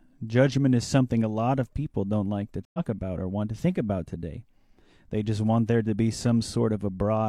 Judgment is something a lot of people don't like to talk about or want to think about today. They just want there to be some sort of a broad,